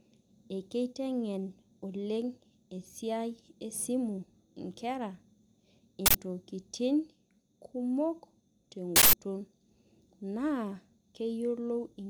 ekitengen oleng esiai esimu nkera ntokitin kumok tenguton na keyiolou